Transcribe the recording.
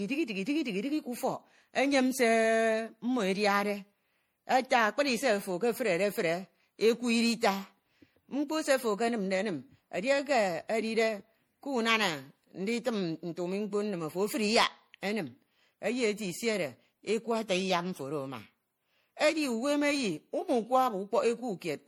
dihi dihi dihi ke ufọk eyem se mmo ediade ata se ofo ekefredefre, eku idita se ofo ekenimde nim, tchieke akanwande ndiq́oatimi mkpo nnim ufre mkpo, eyi ete isiere eku ata iyak mfo ama edi uwemeyi umukwe ukpọk eku keed,